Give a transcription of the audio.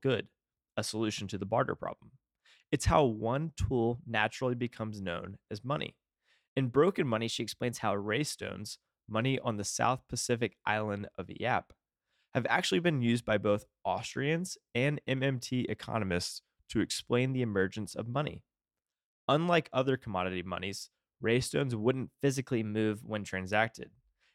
good, a solution to the barter problem. It's how one tool naturally becomes known as money. In Broken Money, she explains how ray stones money on the South Pacific island of Yap have actually been used by both Austrians and MMT economists to explain the emergence of money. Unlike other commodity monies, raystones wouldn't physically move when transacted.